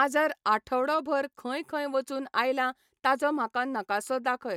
माजर आठवडोभर खंय खंय वचून आयलां ताजो म्हाका नकासो दाखय